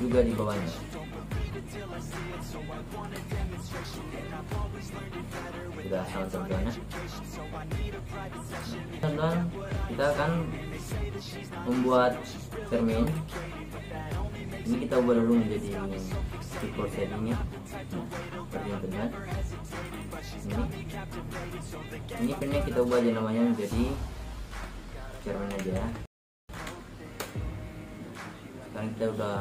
juga di bawahnya udah sama tujuannya teman kita akan membuat cermin ini kita ubah dulu menjadi tipe settingnya seperti yang terlihat ini ini pernah kita ubah aja namanya menjadi cermin aja ya. sekarang kita udah